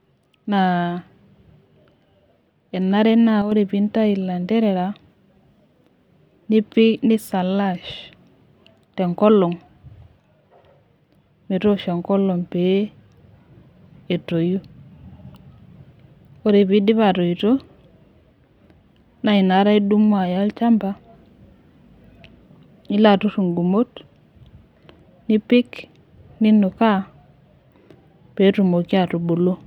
naa nchere enare naa ore peyie intayu ilanterera nishaash metoosho enkolong peyie etoyu. Nilo atur inkumot tolchampa niun nebulu.